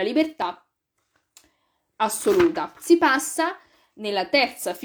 libertà assoluta. Si passa nella terza